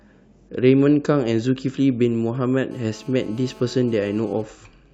Raymond Kang and Zulkifli Bin Mohamed has Met This Person that I know of